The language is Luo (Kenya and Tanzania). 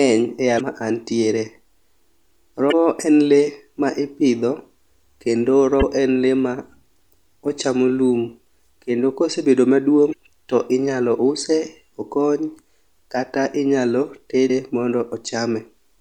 ng'eny e ma antiere . Rombo en lee ma ipidho kendo en lee ma ochamo lum kendo kosebedo maduong' to inyalo use okony kata inyalo tede mondo ochame.